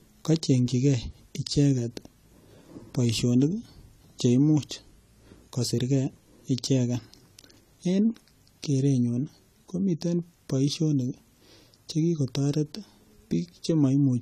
kochengchijigei icheget boisionik Che imuche kosir ge ichegen en kerenyun ii komiten boisionik Che ki kotoret bik Che moimuche